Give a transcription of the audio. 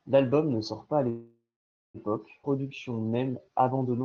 L'album ne sort pas à l'époque, productions Nems abandonnant